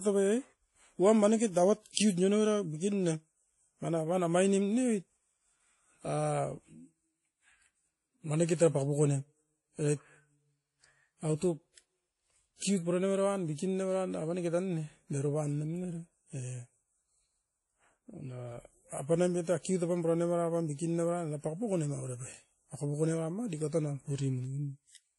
kotobe ai, wam manikit dauat kiut nonio era bikin na, mana uan omainim ne oit, a maniki toupa mukunen. Oit autop kiut puranom era uan bikin na maran apaniki tan ne, deruvan namin era, e mana apan nan dita kiut apam barani maravan dikin navian da paupok onimara pai akomoko ni uam a diuka tana tori minium.